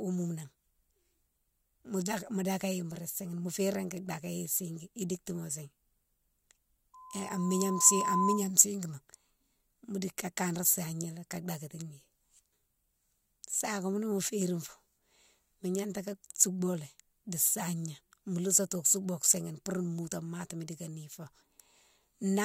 omou nan, mo-mo dakaghi boure sighine, mofé régui dakaghi isihine, iditima sighe, an migna siguima mo dik ka kanré sagnima ka dakatighi. Sakama nimo férine fo mo gnata ka soubou lé di sahigna, mo lousato soubou sihine pour moutone matina dika nifou.